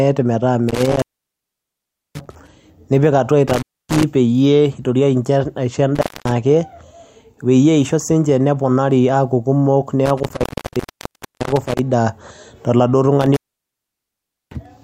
metaa nipik atua peyie intorio aisho endaa enaake peyie eisho siininje neponari aaku kumok Niaku faida toladuo tungani